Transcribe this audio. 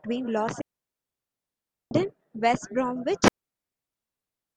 between Los London, West Bromwich